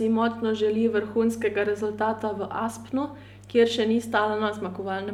si močno želi vrhunskega rezultata v Aspnu, kjer še ni stala na zmagovalnem